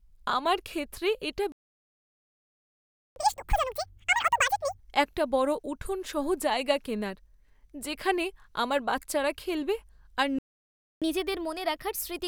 আমার ক্ষেত্রে এটা বেশ দুঃখজনক যে আমার অত বাজেট নেই একটা বড় উঠোন সহ জায়গা কেনার, যেখানে আমার বাচ্চারা খেলবে আর নিজেদের মনে রাখার স্মৃতি